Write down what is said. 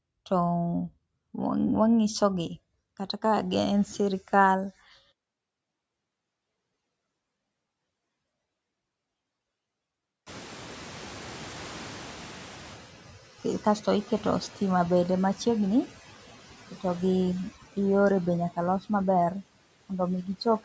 to wanyisogi kata ka en sirkal, kasto iketo sitima bende machiegni to gi yore bende nyaka los maber mondo mi gichopi